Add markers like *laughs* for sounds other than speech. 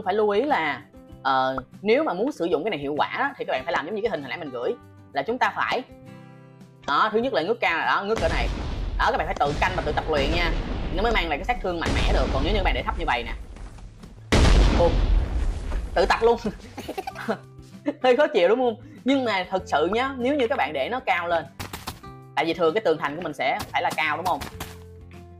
phải lưu ý là uh, nếu mà muốn sử dụng cái này hiệu quả đó, thì các bạn phải làm giống như cái hình hồi nãy mình gửi là chúng ta phải đó thứ nhất là ngước cao là đó ngước cỡ này đó các bạn phải tự canh và tự tập luyện nha nó mới mang lại cái sát thương mạnh mẽ được còn nếu như bạn để thấp như vậy nè bùm tự tập luôn *laughs* hơi khó chịu đúng không nhưng mà thật sự nhá nếu như các bạn để nó cao lên tại vì thường cái tường thành của mình sẽ phải là cao đúng không